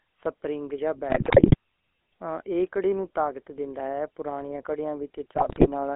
سپرنگ یا بیٹری۔ پرانی کڑیاں وچ چابی نال